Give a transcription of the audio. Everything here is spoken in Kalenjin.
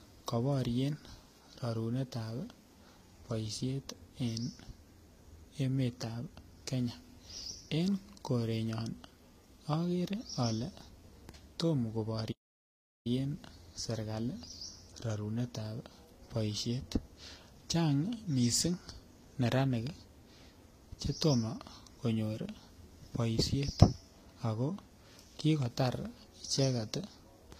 koboryen rorunetab boisiet en emetab kenya, en korenyon akere ale tomo koborien serikali rorunetab boisiet ,chang missing neranik chetomo konyor boisiet, ako kikotar icheket